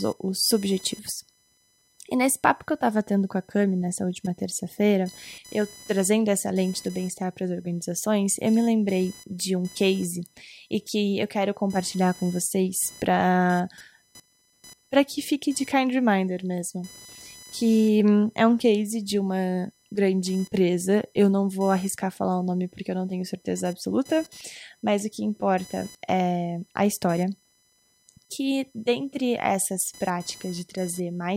os subjetivos. E nesse papo que eu estava tendo com a Cami nessa última terça-feira, eu trazendo essa lente do bem-estar para as organizações, eu me lembrei de um case e que eu quero compartilhar com vocês para para que fique de kind reminder mesmo, que hum, é um case de uma grande empresa. Eu não vou arriscar falar o nome porque eu não tenho certeza absoluta, mas o que importa é a história que dentre essas práticas de trazer mais